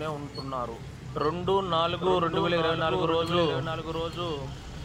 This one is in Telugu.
ఉంటున్నారు రెండు నాలుగు రెండు వేల ఇరవై నాలుగు రోజు